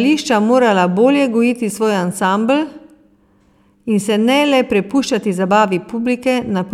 gledališča morala bolje gojiti svoj ansambel in se ne le prepuščati zabavi publike na